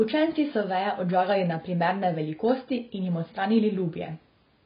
Učenci so veje odžagali na primerne velikosti in jim odstranili lubje.